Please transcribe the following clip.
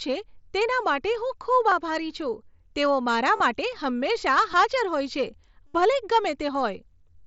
છે તેના માટે હું ખૂબ આભારી છું. તેઓ મારા માટે હંમેશાં હાજર હોય છે, ભલે ગમે તે હોય.